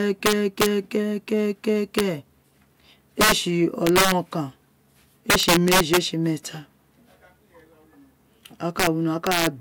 kẹkẹkẹ é si ọnọrọn ọkan é si méji é si meẹta ka winọ a káàbi